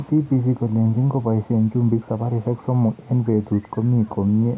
BBC kolenji ngoboishe chumbik sabarishek somok eng betut komi komye.